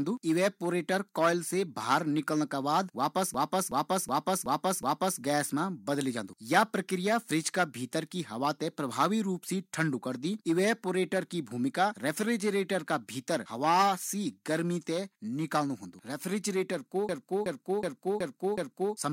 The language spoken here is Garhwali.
अगने बधाये जांदी त फ्रिज का भीतर कु हिस्सा बेहद ठंडू ह्वे जांदु, इवेपोरेटर की भूमिका गर्म का फ्रिज का भीतर से गर्म हवा ते